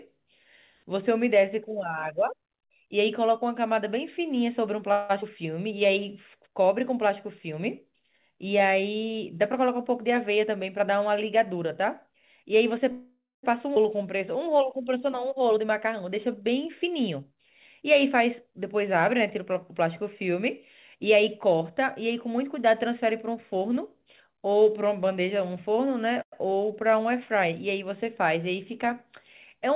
Você umedece com água e aí coloca uma camada bem fininha sobre um plástico filme e aí f- cobre com plástico filme. E aí dá pra colocar um pouco de aveia também pra dar uma ligadura, tá? E aí você passa um rolo compressor, um rolo compressor não, um rolo de macarrão, deixa bem fininho. E aí faz, depois abre, né? Tira o plá- o plástico filme. E aí corta. E aí, com muito cuidado, transfere para um forno. Ou para uma bandeja, um forno, né? Ou para um air fry. E aí você faz. E aí fica. É